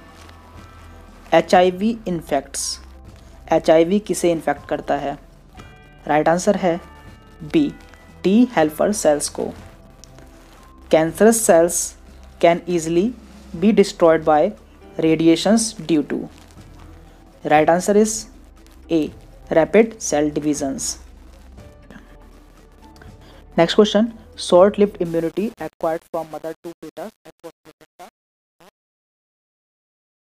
H I V infects H I V किसे infect करता है राइट आंसर है बी टी हेल्पर सेल्स को cancerous cells can easily be destroyed by radiations due to? Right answer is A. Rapid cell divisions. Next question Short lived immunity acquired from mother to fetus across placenta or through mother's milk to